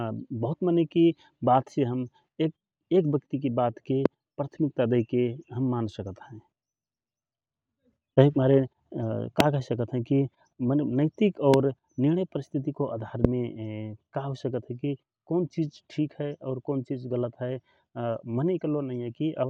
बहुत मनैकि बातसे हम एक व्यक्तकि बात के प्राथमिकता दइके हम मान सकत हए तहिक मारे का कहि सकत हए । कहिके नैतिक और निर्णय प्रस्थितिको अधारमे का हुइसकत हए कि कौन चिज ठिक और कौन चिज गलत हए । मनइ इकल्लो नइया कि